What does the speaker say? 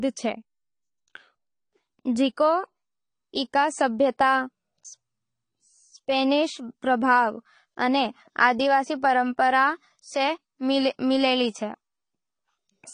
छे, जिको इंका सभ्यता, स्पेनिश प्रभाव अने आदिवासी परंपरावां रो मेल मिले।